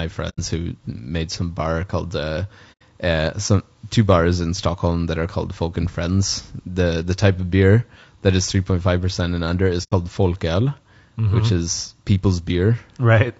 my friends who made some bar called uh, uh, some two bars in Stockholm that are called Folk and Friends. The the type of beer that is 3.5% and under is called Folköl, mm mm-hmm. which is people's beer, right?